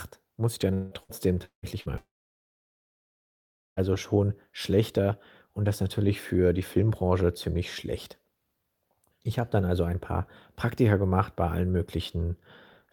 musste ich dann aber trotzdem tatsächlich meinen also schon schlechter und das natürlich für die Filmbranche ziemlich schlecht. Ich habe dann also ein paar Praktika gemacht bei allen möglichen